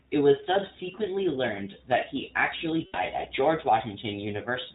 It was subsequently learned that he actually died at George Washington University